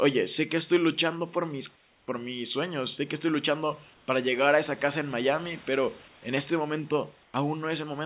oye, sé que estoy luchando por mis por mis sueños, sé que estoy luchando para llegar a esa casa en Miami, pero en este momento aún no es el